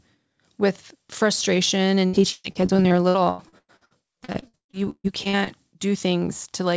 with frustration and teaching the kids when they were little that you you can't do things to like